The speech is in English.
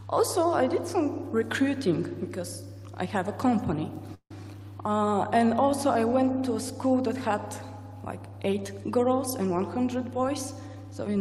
Also, I did some recruiting because I have a company. Uh, and also I went to a school that had like eight girls and 100 boys. So, you